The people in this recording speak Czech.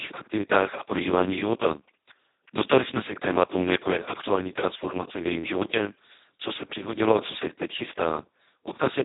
aktivitách a prožívání života. Dostali jsme se k tématům, jako je aktuální transformace v jejím životě, co se přihodilo a co se teď chystá. Otka si